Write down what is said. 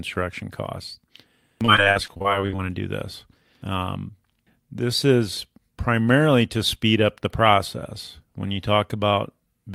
construction costs. You might ask why we want to do this. Um, this is primarily to speed up the process. When you talk about